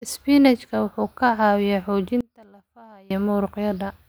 Isbinaashka wuxuu ka caawiyaa xoojinta lafaha iyo muruqyada.